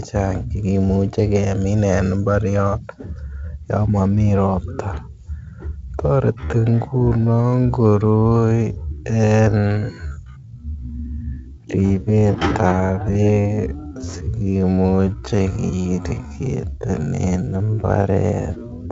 chechang chekimuche kemin en imbar yono yon momii ropta. Toreti ngunon koroi en ripetab beek sikimuche ke irrigetenen imbaret